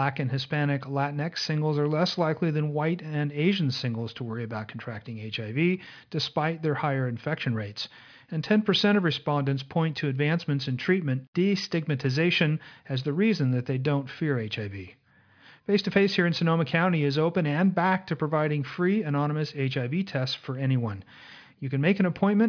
Black and Hispanic Latinx singles are less likely than white and Asian singles to worry about contracting HIV, despite their higher infection rates and 10% of respondents point to advancements in treatment destigmatization as the reason that they don't fear HIV. Face to Face here in Sonoma County is open and back to providing free anonymous HIV tests for anyone. You can make an appointment